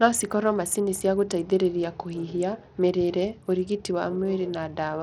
No cikoro macini cia gũteithĩrĩria kũhihia, mĩrĩre, ũrigiti wa mwĩrĩ na ndawa.